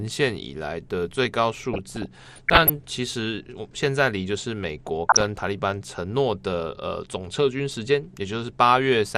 陷以来的最高数字，但其实现在离就是美国跟塔利班承诺的呃总撤军时间，也就是八月